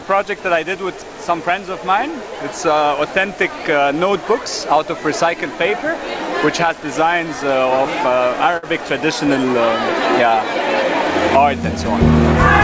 project that I did with some friends of mine. It's uh, authentic uh, notebooks out of recycled paper, which has designs uh, of uh, Arabic traditional uh, yeah, art and so on.